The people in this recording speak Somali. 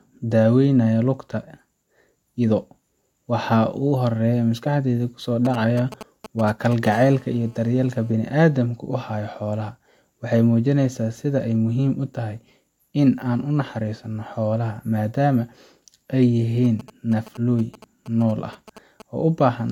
daweynaya lugta ido, waxa ugu horreeya ee maskaxdayda ku soo dhaca waa kalgacaylka iyo daryeelka bani’aadamku u hayo xoolaha. Waxay muujinaysaa sida ay muhiim u tahay in aan u naxariisanno xoolaha, maadaama ay yihiin nafleey nool ah u baahan